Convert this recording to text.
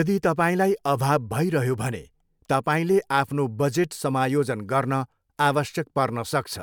यदि तपाईँलाई अभाव भइरह्यो भने तपाईँले आफ्नो बजेट समायोजन गर्न आवश्यक पर्नसक्छ।